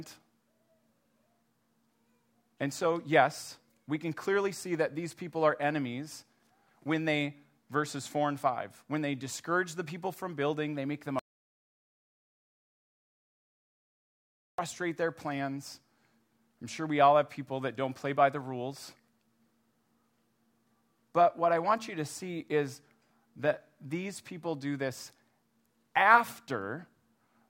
And so, yes, we can clearly see that these people are enemies when they, verses 4 and 5, when they discourage the people from building, they make them frustrate their plans. I'm sure we all have people that don't play by the rules. But what I want you to see is that these people do this after